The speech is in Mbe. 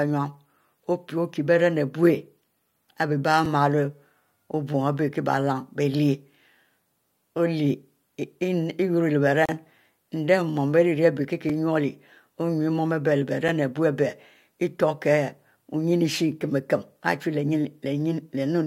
wu coieh endieh mumieh bie rieh iyunleleh berem abieh iutokieh ishekin kinieh otuekieh wuenn isheh ikin kin arichie leh muieh